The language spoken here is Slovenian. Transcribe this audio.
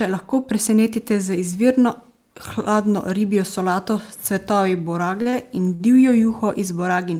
lahko presenetite z izvirno hladno ribjo solato s cvetovi borage in divjo juho iz boraginih